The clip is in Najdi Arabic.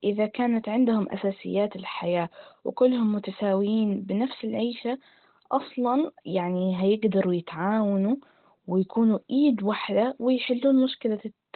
إذا كانت عندهم أساسيات الحياة وكلهم متساويين بنفس العيشة, أصلاً يعني هيقدروا يتعاونوا, ويكونوا إيد واحدة ويحلون مشكلة